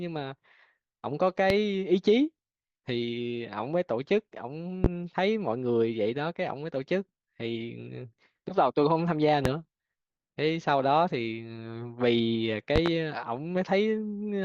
nhưng mà ổng có cái ý chí thì ổng mới tổ chức ổng thấy mọi người vậy đó cái ổng mới tổ chức thì lúc đầu tôi không tham gia nữa Thế sau đó thì ừ, vì cái ờ, ổng mới thấy